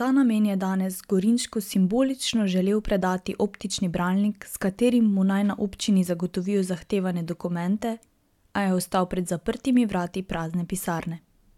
ta namen je danes Gorinšku simbolično želel predati optični bralnik, s katerim naj mu na občini zagotovijo zahtevane dokumente, a je ostal pred zaprtimi vrati prazne pisarne.